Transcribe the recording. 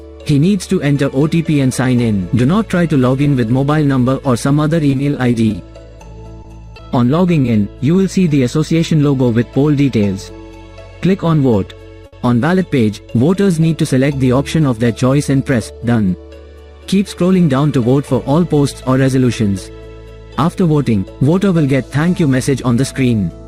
he needs to enter OTP and sign in. Do not try to log in with mobile number or some other email ID. On logging in, you will see the association logo with poll details. Click on vote. On ballot page, voters need to select the option of their choice and press done. Keep scrolling down to vote for all posts or resolutions. After voting, voter will get thank you message on the screen.